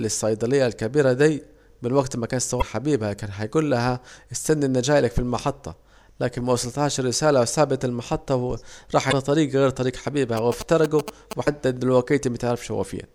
للصيادة الكبيرة دي أيام ما كانت صغيرة، كان حيجولها استني انا جايلك في المحطة، لكن موصلتهاش الرسالة وسابت المحطة وراحت في طريج غير طريج حبيبها وافترجوا وحتى دولقيتي متعرفش هو فين